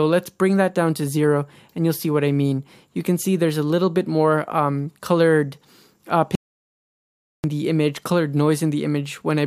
let's bring that down to zero and you'll see what I mean. You can see there's a little bit more um, colored uh, in the image, colored noise in the image when I